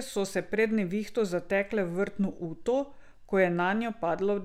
so se pred nevihto zatekle v vrtno uto, ko je nanjo padlo